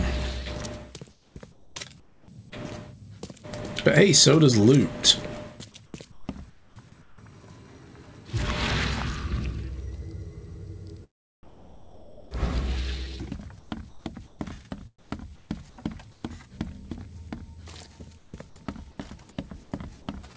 Hey, so does loot.